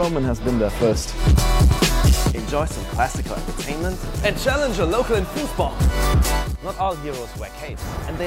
Roman has been there first. Enjoy some classical entertainment and challenge your local in football. Not all heroes wear capes, and they